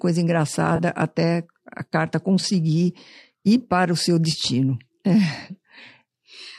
coisa engraçada até a carta conseguir ir para o seu destino. É.